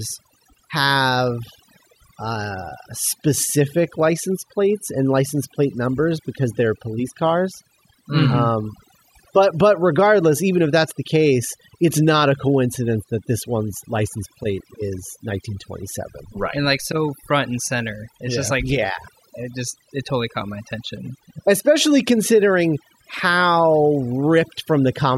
have uh, specific license plates and license plate numbers because they're police cars. Mm-hmm. Um, but but regardless, even if that's the case, it's not a coincidence that this one's license plate is 1927. Right. And like so front and center. It's yeah. just like Yeah. It just it totally caught my attention. Especially considering how ripped from the comic